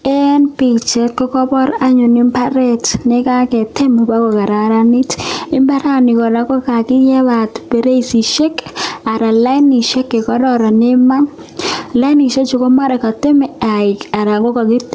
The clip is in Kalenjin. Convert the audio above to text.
Ing pichait kopor anyun mbaret nekakitem kokarnit kakipal mtaroishek ako lainwek chekororon ako kakiteme